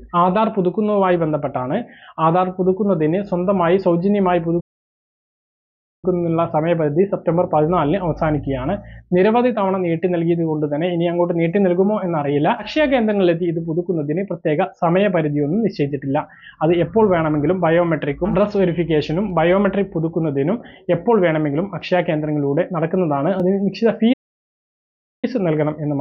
ആധാർ പുതുക്കുന്നതുമായി ബന്ധപ്പെട്ടാണ് ആധാർ പുതുക്കുന്നതിന് സ്വന്തമായി സൗജന്യമായി പുതുക്കുന്നതിനുള്ള സമയപരിധി സെപ്റ്റംബർ പതിനാലിന് അവസാനിക്കുകയാണ് നിരവധി തവണ നീട്ടി നൽകിയത് കൊണ്ട് തന്നെ ഇനി അങ്ങോട്ട് നീട്ടി നൽകുമോ എന്നറിയില്ല അക്ഷയ കേന്ദ്രങ്ങളിലെത്തി ഇത് പുതുക്കുന്നതിന് പ്രത്യേക സമയപരിധിയൊന്നും നിശ്ചയിച്ചിട്ടില്ല അത് എപ്പോൾ വേണമെങ്കിലും ബയോമെട്രിക്കും ഡ്രസ് വെരിഫിക്കേഷനും ബയോമെട്രിക് പുതുക്കുന്നതിനും എപ്പോൾ എപ്പോൾ വേണമെങ്കിലും അക്ഷയ കേന്ദ്രങ്ങളിലൂടെ നടക്കുന്നതാണ് അതിന് നിശ്ചിത ഫീസ് നൽകണം എന്ന്